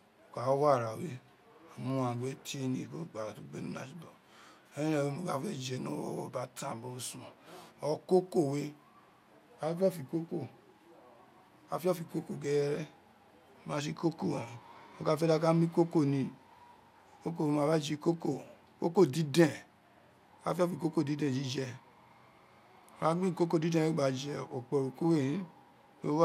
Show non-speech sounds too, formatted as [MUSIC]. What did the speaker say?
o ka ra wọ ara we mu uwaigwe tie ni do gba kpe ne ayon eren mo ka fé jé ni owuro wurọ bin atan biri orusun, oi koko we mo ka fiọfọ ikoko, o ka fiọfọ ikoko gere o ma tse gin koko, mọ ka fe da mu koko ni, koko we mo ka fe da mu koko ni, koko we mo ma ya je koko. koko diden mo ka fe gba koko diden jije [NOISE] wo ma gba ikoko diden gba je okueru kuro e do wa